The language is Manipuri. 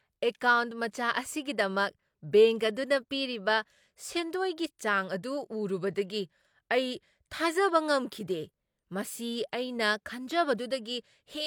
ꯑꯦꯀꯥꯎꯟꯠ ꯃꯆꯥ ꯑꯁꯤꯒꯤꯗꯃꯛ ꯕꯦꯡꯛ ꯑꯗꯨꯅ ꯄꯤꯔꯤꯕ ꯁꯦꯟꯗꯣꯏꯒꯤ ꯆꯥꯡ ꯑꯗꯨ ꯎꯔꯨꯕꯗꯒꯤ ꯑꯩ ꯊꯥꯖꯕ ꯉꯝꯈꯤꯗꯦ ꯫ ꯃꯁꯤ ꯑꯩꯅ ꯈꯟꯖꯕꯗꯨꯗꯒꯤ